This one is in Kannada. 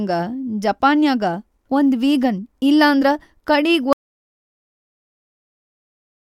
ಜಪಾನ್ಯಾಗ ಒಂದ್‌ ವೀಗನ್‌ ಇಲ್ಲಂದ್ರ ಕಡೀಗ್